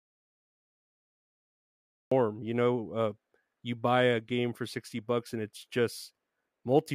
multiplayer norm you know uh you buy a game for 60 bucks and it's just